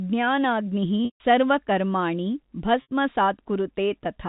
ಜ್ಞಾನಾಗ್ನಿಃ ಸರ್ವಕರ್ಮಾಣಿ ಭಸ್ಮಸಾತ್ಕುರುತೇ ತಥಾ।